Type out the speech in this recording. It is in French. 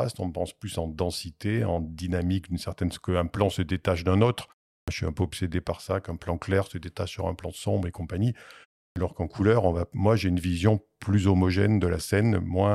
on pense plus en densité, en dynamique d'une certaine... ce qu'un plan se détache d'un autre. je suis un peu obsédé par ça, qu'un plan clair se détache sur un plan sombre et compagnie. Alors qu'en couleur, on va... moi, j'ai une vision plus homogène de la scène, moins,